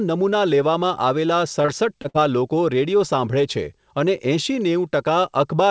નમૂના લેવામાં આવેલા સડસઠ ટકા લોકો રેડિયો સાંભળે છે અને એંશી નેવું ટકા અખબાર